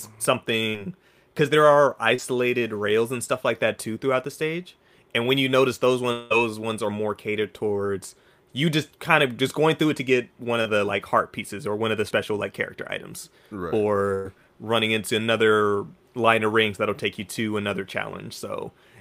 something because there are isolated rails and stuff like that too throughout the stage. And when you notice those ones, those ones are more catered towards you just kind of just going through it to get one of the like heart pieces or one of the special like character items, right. or running into another line of rings that'll take you to another challenge. So